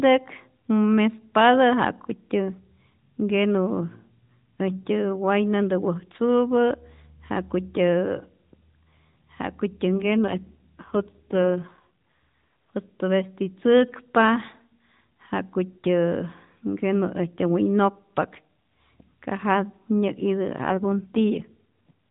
mespatä ja'kutyä nkenu äjtyä way näntä wäjtzupä, ja'kutyä ja'kutyä nkenu jutztä jutztä vestitzäkpa, ja'kutyä nkenu äjtyä wi'nokpak ka ja nyä'itä algun tiyä.